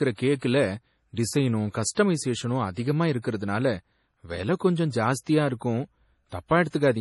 கேக்குல டிசைனும் கஸ்டமைசேஷனும் அதிகமா இருக்குறதுனால விலை கொஞ்சம் ஜாஸ்தியா இருக்கும். தப்பா எடுத்துக்காதீங்க.